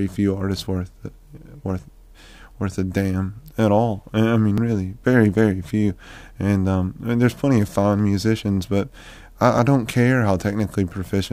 few artists worth worth worth a damn at all. I mean, really, very, very few. And um, there's plenty of fine musicians, but I, I don't care how technically proficient